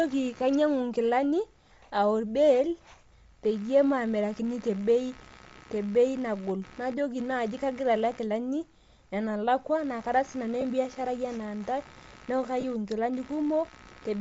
kainyangu inkilani, aa olbail pee maamirakini tebei nagol. Najoki kagira aya inkilani enelakwa nara sii nanu embiasharai anaa intae, neaku kayieu inkilani kumok tebei